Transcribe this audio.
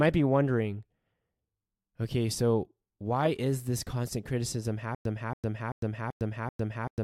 might be wondering, okay, so why is this constant criticism happening